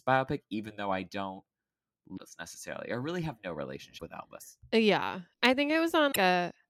biopic, even though I don't Elvis necessarily or really have no relationship with Elvis. Yeah. I think I was on a